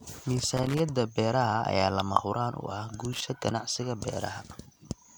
Miisaaniyadda Beeraha ayaa lama huraan u ah guusha ganacsiga beeraha.